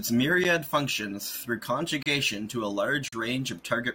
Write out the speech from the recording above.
its myriad functions through conjugation to a large range of target